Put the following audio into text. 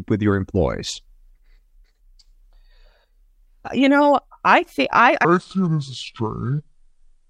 with your employees? Uh, you know, I think I, I see it as a strength.